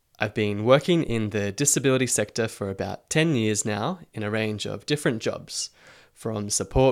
I've been working in the disability sector for about 10 years now in a range of different jobs, from support